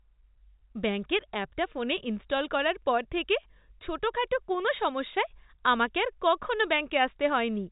ব্যাঙ্কের অ্যাপটা ফোনে ইনস্টল করার পর থেকে ছোটখাটো কোনও সমস্যায় আমাকে আর কখনও ব্যাঙ্কে আসতে হয়নি।